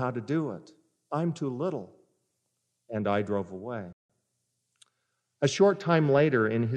how to do it. I'm too little. And I drove away. A short time later, in his